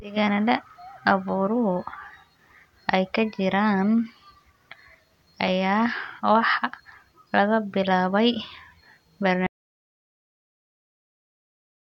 Deegaannada abaaruhu ay ka jiraan ayaa waxaa laga bilaabayaa barnaamijyo